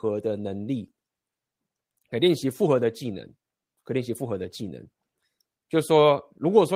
合的能力，可练习复合的技能，可练习复合的技能。就是说，如果说